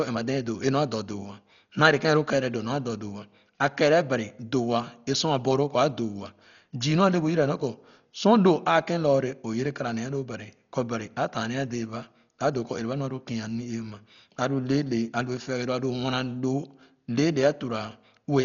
ɛn-ma dee doo é nu dɔ doo ah naa le kèn a lo kɛɛrɛ doo naa dɔ doo ah akɛɛrɛ bari doo utah é sor a borloo kɔ a doowah zii nu a le bu yira yah ni kɔ sor lo aakèn lorre o yira yah nee a loo bari kɔ bari a taa nee a dee ba a doo kɔ ɛreba nu alo kia a ni-ee ama a nu lɛɛ lɛ ahu étɛɛyelo, ahu nwa na loo lɛɛlɛ a tuura ue